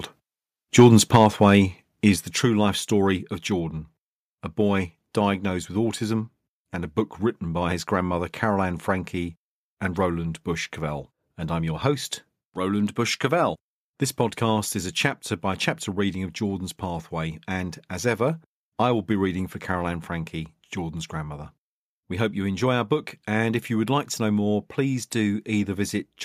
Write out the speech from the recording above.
Jordon's Pathway is the true life story of Jordon, a boy diagnosed with autism, and a book written by his grandmother Carolann Frankie and Roland Bush Cavell. And I'm your host, Roland Bush Cavell. This podcast is a chapter by chapter reading of Jordon's Pathway, and as ever, I will be reading for Carolann Frankie Jordon's grandmother. We hope you enjoy our book, and if you would like to know more, please do either visit